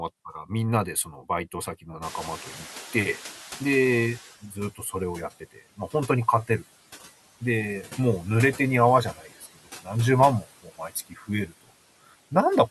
わったらみんなでそのバイト先の仲間と行って、で、ずっとそれをやってて、まあ、本当に勝てる。で、もう濡れ手に泡じゃないですけど、何十万ももう毎月増えると。なんだ